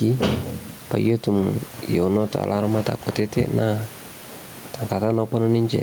peeyie etum iyiounot oo laramatak kutitik naa tenkata naponu ninche